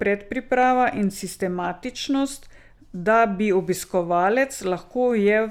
predpriprava in sistematičnost, da bi obiskovalec lahko ujel